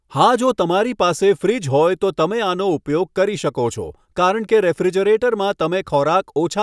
હા જો તમારી પાસે ફ્રીજ હોય તો તમે આનો ઉપયોગ કરી શકો છો કારણ કે રેફ્રિજરેટરમાં તમે ખોરાક ઓછા